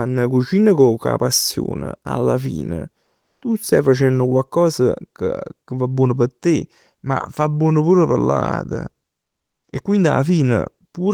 quann cucini cu 'a passion alla fine, tu staje facenn coccos ca, ca va buon p' te. Ma fa buon pur p' l'ate. E quindi alla fine pur